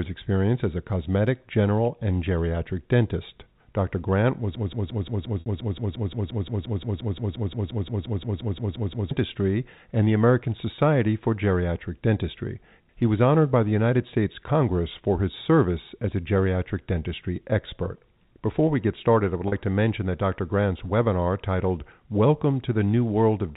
experience as a cosmetic, general, and geriatric dentist. Dr. Grant was Dentistry and the American Society for Geriatric Dentistry. He was honored by the United States Congress for his service as a geriatric dentistry expert. Before we get started, I would like to mention that Dr. Grant's webinar titled Welcome to the New World of